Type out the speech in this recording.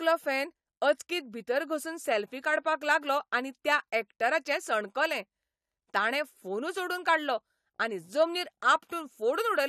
Fan अचकीत भीतर घुसून सॅल्फी काडपाक लागलो आनी त्या यॅक्टराचें सणकलें. ताणें फोनूच ओडून काडलो आनी जमनीर आपटून फोडून उडयलो